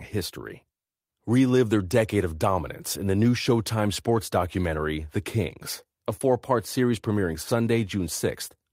history. Relive their decade of dominance in the new Showtime sports documentary, The Kings a four part series premiering Sunday, June 6th,